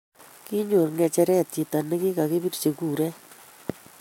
Kinyor ngecheret chito nikikabirchi kuret